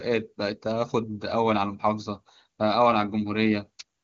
مسابقات بقيت اخد اول على المحافظه اول على الجمهوريه